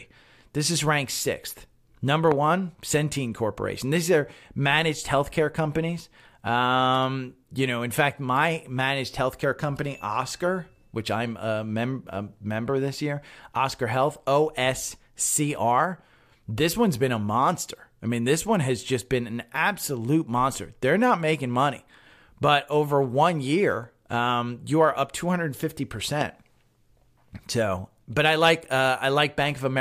this is ranked sixth. Number one, Centene Corporation. These are managed healthcare companies. Um, you know, in fact, my managed healthcare company, Oscar, which I'm a, mem- a member this year, Oscar Health, OSCR this one's been a monster. I mean, this one has just been an absolute monster. They're not making money, but over one year, um, you are up 250%. So, but I like uh, I like Bank of